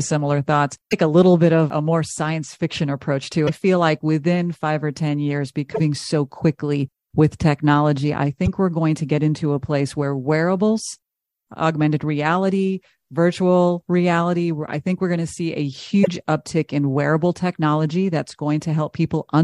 similar thoughts take a little bit of a more science fiction approach to feel like within five or ten years because moving so quickly with technology i think we're going to get into a place where wearables augmented reality virtual reality. I think we're going to see a huge uptick in wearable technology that's going to help people